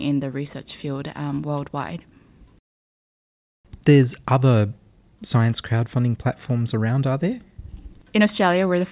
in the research field um, worldwide. There's other science crowdfunding platforms around, are there? In Australia, we're the